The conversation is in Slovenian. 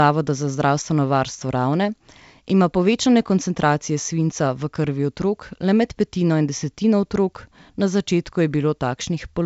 Zavoda za zdravstveno varstvo Ravne, ima povečane koncentracije svinca v krvi otrok le med petino in desetino otrok, na začetku je bilo takšnih